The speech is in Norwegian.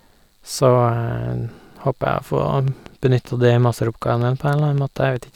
Så håper jeg å få benytta det i masteroppgaven min på en eller annen måte, jeg vet